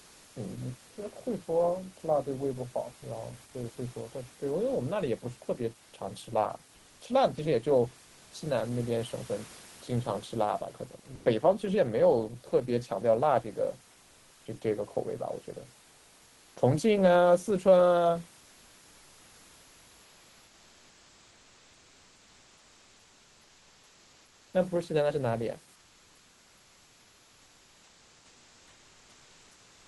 嗯，这会说吃辣对胃不好，然后对会说，但是对，因为我们那里也不是特别常吃辣，吃辣其实也就西南那边省份经常吃辣吧，可能北方其实也没有特别强调辣这个这这个口味吧，我觉得重庆啊、四川啊，那不是西南那是哪里啊？